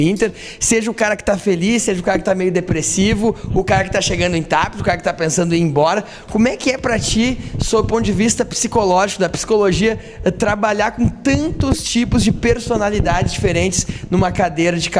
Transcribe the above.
Inter, seja o cara que tá feliz, seja o cara que tá meio depressivo, o cara que tá chegando em TAPS, o cara que tá pensando em ir embora. Como é que é para ti, sob o ponto de vista psicológico, da psicologia, trabalhar com tantos tipos de personalidades diferentes numa cadeira de de